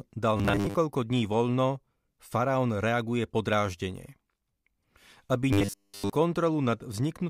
dal na niekoľko dní voľno, faraón reaguje podráždenie. Aby nestratil kontrolu nad vzniknutou